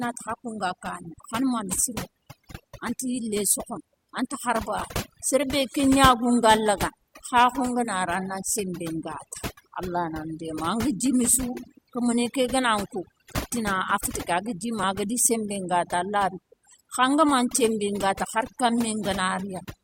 inati khakou nga kani kou khana mané sirono, anti yilé sokhono anta hari bané, séré bé ké gnagou nga lagana khakho ngana ri a na senbén ngaga allah nan déma. Anga djimi sou kéméné ké gana nkou itina, a fétiké aga djimi agadi senbé ngaga, alla dakou khangama, nthienbé ngaga hari kamé ngana ri ya,